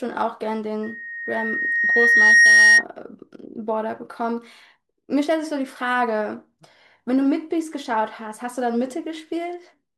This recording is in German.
schon auch gern den Grand Großmeister äh, Border bekommen. Mir stellt sich so die Frage, wenn du Midbeast geschaut hast, hast du dann Mitte gespielt?